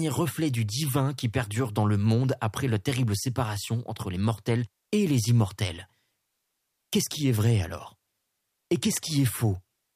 reflet du divin qui perdure dans le monde après la terrible séparation entre les mortels et les immortels. Qu'est-ce qui est vrai alors Et qu'est-ce qui est faux